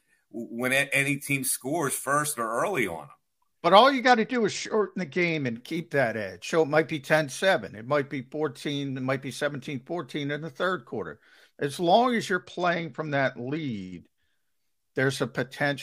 when any team scores first or early on them. But all you got to do is shorten the game and keep that edge. So it might be 10 7. It might be 14. It might be 17 14 in the third quarter. As long as you're playing from that lead, there's a potential